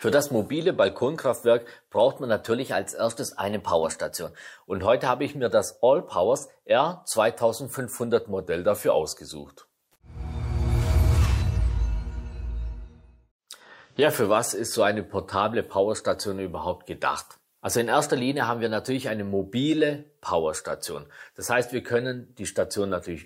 Für das mobile Balkonkraftwerk braucht man natürlich als erstes eine Powerstation. Und heute habe ich mir das All Powers R2500 Modell dafür ausgesucht. Ja, für was ist so eine portable Powerstation überhaupt gedacht? Also in erster Linie haben wir natürlich eine mobile Powerstation. Das heißt, wir können die Station natürlich